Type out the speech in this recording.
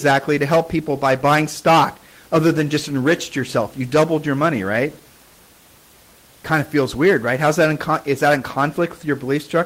exactly to help people by buying stock other than just enriched yourself? You doubled your money, right? Kind of feels weird, right? How's that in con- is that in conflict with your belief